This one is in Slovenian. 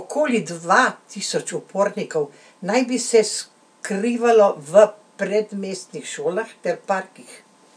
Okoli dva tisoč upornikov naj bi se skrivalo v predmestnih šolah ter parkih.